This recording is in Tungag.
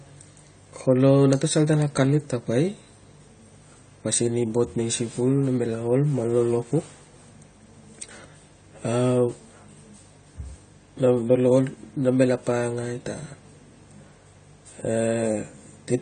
Kolo, na ta pasal ta akalit tapai, pasin i bot rei sikul, na me lo ol malolo puk. Au, no, no, na me la pangangai ta, e,